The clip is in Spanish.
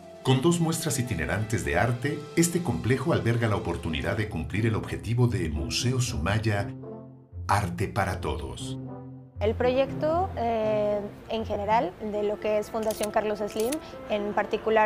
Con dos muestras itinerantes de arte, este complejo alberga la oportunidad de cumplir el objetivo de Museo Sumaya Arte para Todos. El proyecto eh, en general de lo que es Fundación Carlos Slim, en particular